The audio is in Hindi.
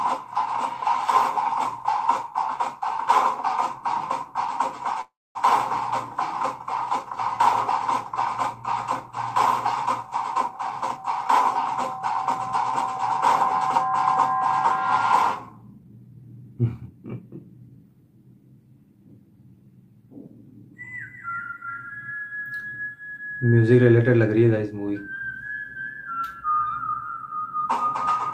म्यूजिक रिलेटेड लग रही है गाइस मूवी